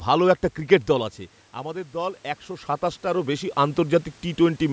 ভালো একটা ক্রিকেট দল আছে। আমাদের দল একশো সাতাশটারও বেশি আন্তর্জাতিক টি টোয়েন্টি